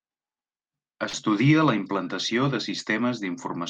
Estudia la implantació de sistemes d'informació